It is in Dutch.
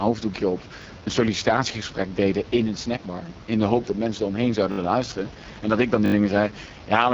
hoofddoekje op, een sollicitatiegesprek deden in een snackbar. In de hoop dat mensen eromheen zouden luisteren. En dat ik dan dingen zei, ja, maar